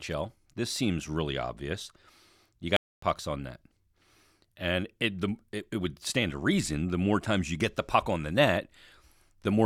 NHL, this seems really obvious. You got pucks on net. And it, the, it, it would stand to reason the more times you get the puck on the net, the more